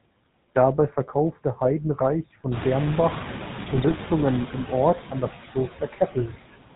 Dabei verkaufte Heydenreich von Dernbach Besitzungen im Ort an das Kloster Keppel.